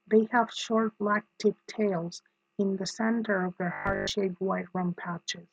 They have short, black-tipped tails in the center of their heart-shaped white rump patches.